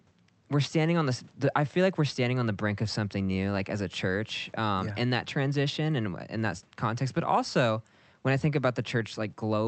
we're standing on this the, i feel like we're standing on the brink of something new like as a church um, yeah. in that transition and in that context but also when i think about the church like